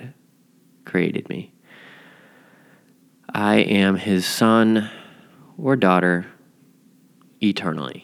created me. I am his son or daughter eternally.